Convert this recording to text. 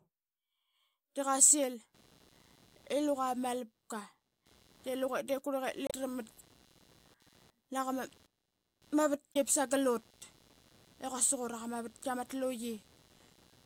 da qa sil i luqa mamalapka de qurliqe lip trakmat naqa ma vtki ip sagal ut i quasik ura qa ma vtki ama atluqi.